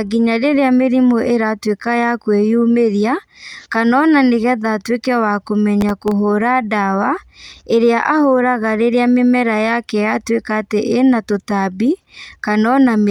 nginya rĩrĩa mĩrimũ ĩratuĩka ya kwĩyumĩria, kana ona nĩgetha atuĩke wa kũmenya kũhũra ndawa, ĩrĩa ahũraga rĩrĩa mĩmera yake yatuĩka atĩ ĩna tũtambi, kana ona